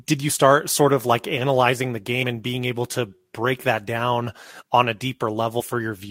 did you start sort of like analyzing the game and being able to break that down on a deeper level for your